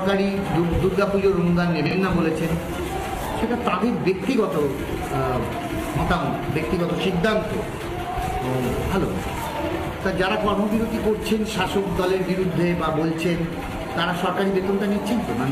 সরকারি দুর্গাপুজোর অনুদান নেবেন না বলেছেন সেটা তাদের ব্যক্তিগত মতামত ব্যক্তিগত সিদ্ধান্ত ভালো তা যারা কর্মবিরতি করছেন শাসক দলের বিরুদ্ধে বা বলছেন তারা সরকারি বেতনটা নিচ্ছেন তো না